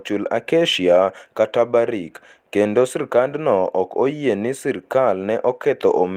ochul Acacia/Barrick, kendo sirkandno ok oyie ni sirkal ne oketho